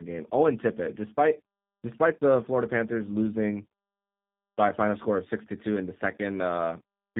game. Owen Tippett, despite despite the Florida Panthers losing by a final score of six to two in the second uh,